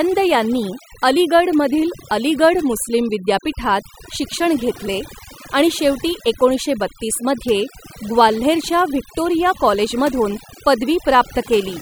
चंद यांनी अलीगढमधील अलीगढ मुस्लिम विद्यापीठात शिक्षण घेतले आणि शेवटी एकोणीसशे बत्तीस मध्ये ग्वाल्हेरच्या व्हिक्टोरिया कॉलेजमधून पदवी प्राप्त केली.